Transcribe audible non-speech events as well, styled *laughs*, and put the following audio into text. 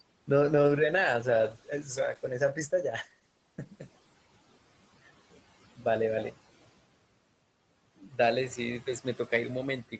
No, no duré nada, o sea, es- o sea, con esa pista ya. *laughs* Vale, vale. Dale, sí, pues me toca ir un momentico